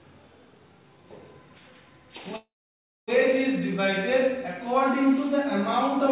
veg is divided according to the amount